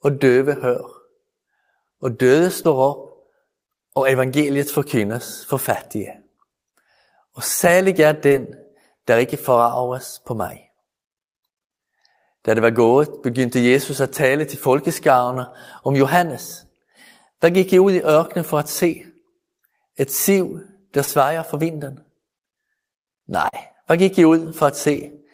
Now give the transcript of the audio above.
og døve hører, og døde står op, og evangeliet forkyndes for fattige. Og særlig er den, der ikke forarves på mig. Da det var gået, begyndte Jesus at tale til folkeskarne om Johannes, der gik ud i ørkenen for at se et siv, der svejer for vinden. Nej, hvad gik I ud for at se?